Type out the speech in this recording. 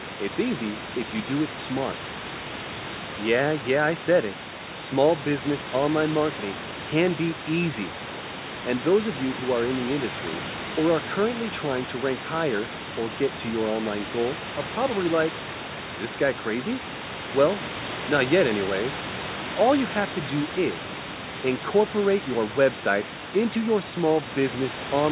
It's easy if you do it smart. Yeah, yeah, I said it. Small business online marketing can be easy. And those of you who are in the industry or are currently trying to rank higher or get to your online goal are probably like, is this guy crazy? Well, not yet, anyways. All you have to do is incorporate your website into your small business